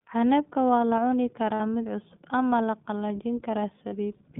Canabka waa la cuni karaa mid cusub ama la qalajin karaa sabiib.